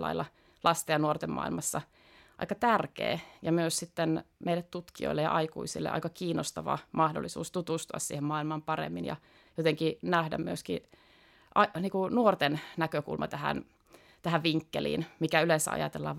lailla lasten ja nuorten maailmassa aika tärkeä ja myös sitten meille tutkijoille ja aikuisille aika kiinnostava mahdollisuus tutustua siihen maailmaan paremmin ja jotenkin nähdä myöskin a, niin kuin nuorten näkökulma tähän, tähän vinkkeliin, mikä yleensä ajatellaan